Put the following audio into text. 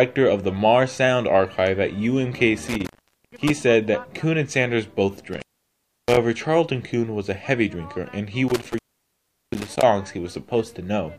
director of the Marr Sound Archive at UMKC, said that Coon and Sanders both drink. However, Charlton Coon was a heavy drinker and he songs he was supposed to know.